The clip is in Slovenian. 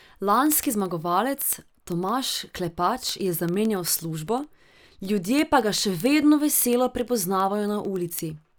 Lanski zmagovalec Tomaž Klepač je zamenjal službo, ljudje pa ga še vedno veselo prepoznavajo na ulici.